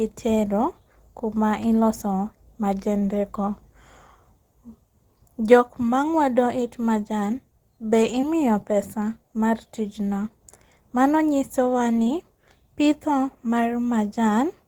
magitero kuma iloso majendego. Jokma ng'wedo it majan be imiyo pesa mar tijno, mani nyisowani pidho mar majan